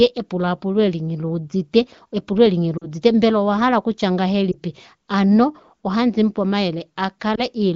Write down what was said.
epulalaapulo eli nghiluudite epulo eli nghiluudite mbela owahala okutya hano ohandimupe omayele akale